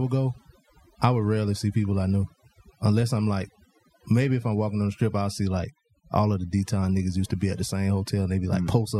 would go, I would rarely see people I knew, unless I'm like, maybe if I'm walking on the strip, I'll see like all of the D-Town niggas used to be at the same hotel and they be like mm. post